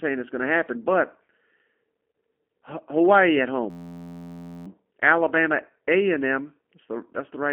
saying it's going to happen, but Hawaii at home, Alabama A&M. That's the that's the right